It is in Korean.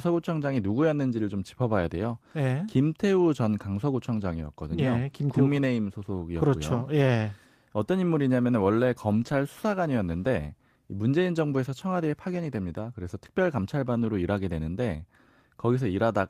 강서구청장이 누구였는지를 좀 짚어봐야 돼요. 예. 김태우 전 강서구청장이었거든요. 예. 김태우. 국민의힘 소속이었고요. 그렇죠. 예. 어떤 인물이냐면 원래 검찰 수사관이었는데 문재인 정부에서 청와대에 파견이 됩니다. 그래서 특별감찰반으로 일하게 되는데 거기서 일하다가